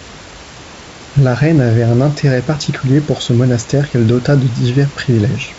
La reine avait un intérêt particulier pour ce monastère qu'elle dota de divers privilèges.